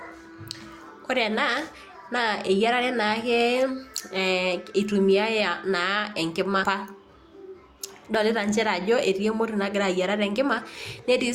Ore ena naa eyiarare naake eitumiyai naake enkima nidolita njere ajo etii emoti nagira ayiara tenkima netii